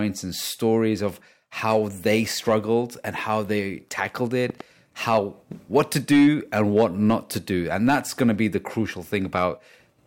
points and stories of how they struggled and how they tackled it, how what to do and what not to do. And that's going to be the crucial thing about